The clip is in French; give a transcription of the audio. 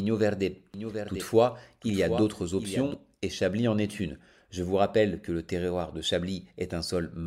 vigno verde. Toutefois, il y a d'autres options et Chablis en est une. Je vous rappelle que le terroir de Chablis est un sol